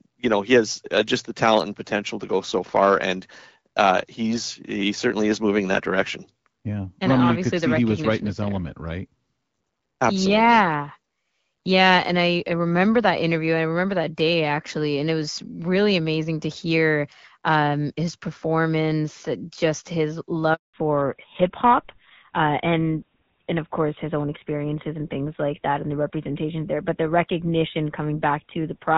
you know he has uh, just the talent and potential to go so far, and uh, he's he certainly is moving in that direction. Yeah, and I mean, obviously the he was right in his there. element, right? Absolutely. Yeah, yeah, and I, I remember that interview. I remember that day actually, and it was really amazing to hear um, his performance, just his love for hip hop, uh, and and of course his own experiences and things like that and the representation there but the recognition coming back to the